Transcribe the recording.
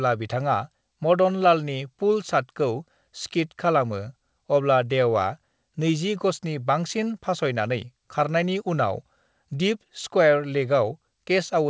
बिथाङा मदन लालनि पुल शॉटखौ स्किड खालामो अब्ला देवआ 20 गजनि बांसिन फासयनानै खारनायनि उनाव डीप स्क्वायर लेगआव कैच